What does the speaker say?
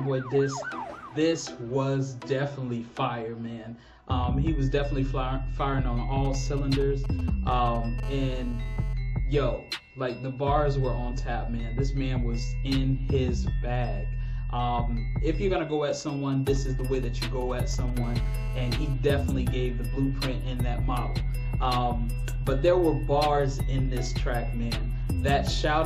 Boy This, This was definitely fire, man. Um, he was definitely fly- firing on all cylinders. Um, and yo, like the bars were on tap, man. This man was in his bag. Um, if you're gonna go at someone, this is the way that you go at someone, and he definitely gave the blueprint in that model. Um, but there were bars in this track, man. That shout